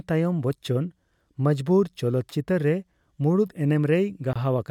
ᱛᱟᱭᱚᱢ ᱵᱚᱪᱪᱚᱱ 'ᱢᱚᱡᱵᱩᱨ' ᱪᱚᱞᱚᱛᱪᱤᱛᱟᱹᱨ ᱨᱮ ᱢᱩᱲᱩᱫ ᱮᱱᱮᱢ ᱨᱮᱭ ᱜᱟᱦᱟᱣ